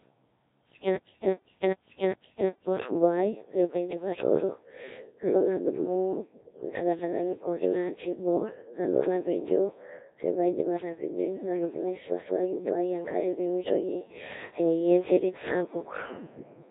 naor boo ai. Ore paidip atooro, nalo nadumu intakatakani pookin natii boo, nalo napejoo, ore paidip atapejoi, nalotu naisuakisuaki boo ai enkare pemeitoki ayee enterit sapuk.